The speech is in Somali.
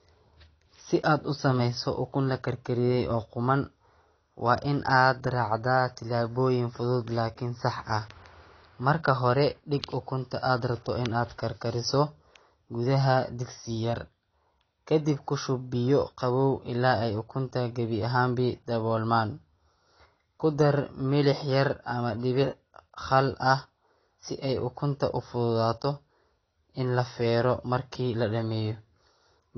Si aad u sameyso ukun lakar kariye oo quman waa in aad racdaa tilaboyin fuduud oo sax ah marka hore in aad digto gudaha digsi yar kadiib kushub biya qawow ila ukunta gawi ahan ba dawolman, kudal dibic yar oo milix ah sithe ukunta u fududato in la fero marki la dameyo